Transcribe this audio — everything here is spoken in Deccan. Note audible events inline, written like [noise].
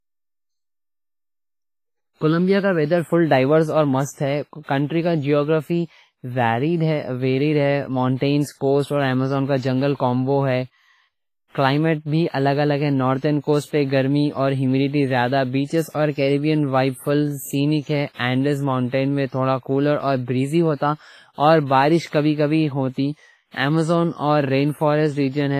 کولمبیا کا ویڈر فل ڈائیورس اور مست ہے۔ کنٹری کا جیوگرافی [hesitation] ویریڈ ہے۔ مانٹینز کوسٹ اور ایمازون کا جنگل کامبو ہے۔ کلائمیٹ بھی الگ الگ ہے، نورتھن کوسٹ پہ گرمی اور ہمیڈی زیادہ، بیچز اور کیریبین وائب فل سینک ہے۔ اینڈیز مانٹین میں تھوڑا کولر اور بریزی ہوتا، اور بارش کبھی کبھی ہوتی۔ ایمازون اور رین فورسٹ ریجن ہے،